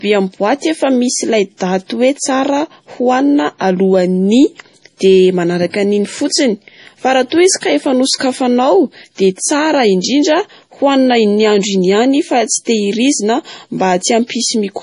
amin'ny boaty efa misy ilay daty hoe tsara hohanina alohan'ny… De manaraka an'iny fotsiny. Fa raha toa izy ka efa nosokafanao, dia tsara indrindra hohanina iny andro iny ihany. Fa tsy tehirizina mba tsy hampisy